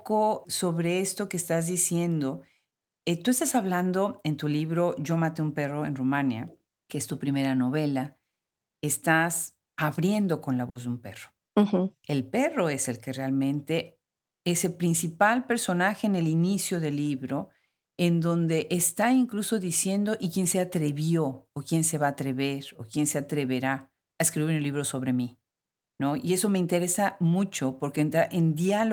poco sobre esto que estás diciendo, eh, tú estás hablando en tu libro Yo maté un perro en Rumania, que es tu primera novela, estás abriendo con la voz de un perro. El perro es el que realmente es el principal personaje en el inicio del libro, en donde está incluso diciendo y quién se atrevió o quién se va a atrever o quién se atreverá a escribir un libro sobre mí. ¿No? Y eso me interesa mucho porque entra en diálogo